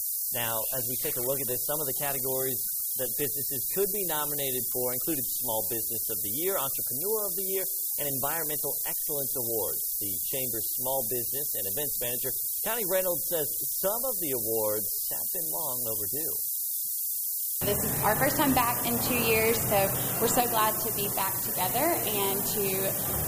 Now, as we take a look at this, some of the categories that businesses could be nominated for included Small Business of the Year, Entrepreneur of the Year, and Environmental Excellence Awards. The Chamber's Small Business and Events Manager, Connie Reynolds, says some of the awards have been long overdue. This is our first time back in two years, so we're so glad to be back together and to